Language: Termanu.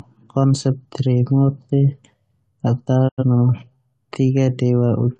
konsep trimurti atau no telu dewa